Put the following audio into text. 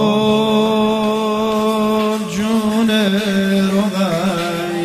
شاکن جون ساقه